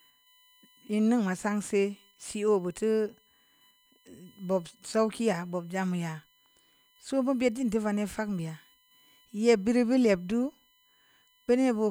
in ningn ma sang see, si’ oobe teu bob souki ya bob zamu yaa, so, bu beddin teu veneb fakn beya yebbiri bu leb duu beuneu